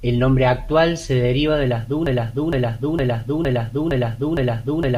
El nombre actual se deriva de las dunas